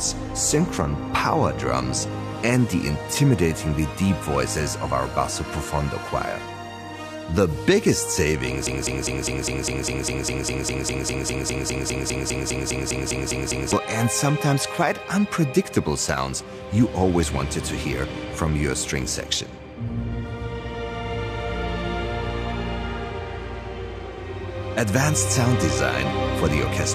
Synchron Power Drums, and the intimidatingly deep voices of our Basso Profondo Choir. The biggest savings and sometimes quite unpredictable sounds you always wanted to hear from your string section. Advanced sound design for the orchestral